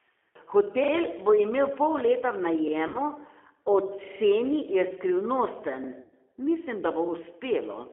Hotel bo imel pol leta v najemu, o ceni je skrivnosten: "Mislim, da bo uspelo.